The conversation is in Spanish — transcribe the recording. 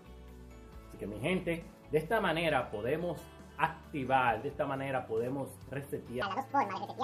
Así que mi gente, de esta manera podemos activar, de esta manera podemos resetear, las dos formas de resetear